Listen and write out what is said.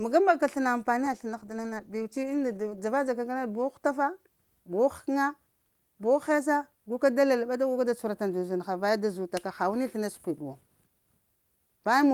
maga maga sləna ambaniye sləna ahdəna na, be wuci unda doz dzava̱dza ka buhu hutafa buhu həkəna, buhu hess guka da ləl ɓata gu ka da cuhurata nda uzinha vaya da zuta ka ha wani sləna səkwiɗi wo bayan